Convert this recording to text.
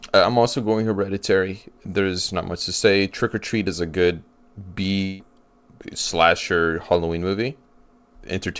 I'm also going Hereditary. There's not much to say. Trick or Treat is a good B slasher Halloween movie.